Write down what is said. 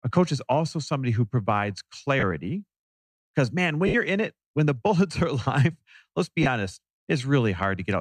A coach is also somebody who provides clarity because, man, when you're in it, when the bullets are live, let's be honest, it's really hard to get